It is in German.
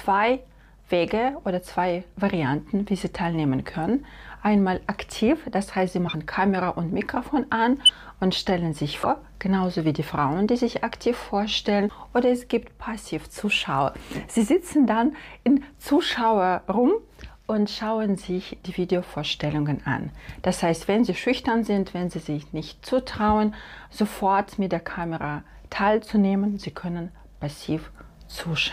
zwei Wege oder zwei Varianten, wie Sie teilnehmen können. Einmal aktiv, das heißt, Sie machen Kamera und Mikrofon an und stellen sich vor, genauso wie die Frauen, die sich aktiv vorstellen. Oder es gibt passiv Zuschauer. Sie sitzen dann in Zuschauer rum und schauen sich die Videovorstellungen an. Das heißt, wenn Sie schüchtern sind, wenn Sie sich nicht zutrauen, sofort mit der Kamera teilzunehmen, Sie können passiv zuschauen.